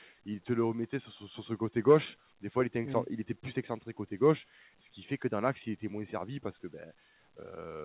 Il te le remettait sur, ce côté gauche. Des fois, il était, mmh. il était plus excentré côté gauche, ce qui fait que dans l'axe, il était moins servi parce que ben, euh,